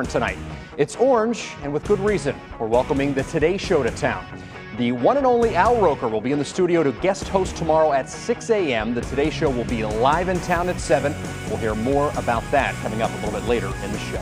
tonight. It's orange, and with good reason. We're welcoming the Today Show to town. The one and only Al Roker will be in the studio to guest host tomorrow at 6 a.m. The Today Show will be live in town at 7. We'll hear more about that coming up a little bit later in the show.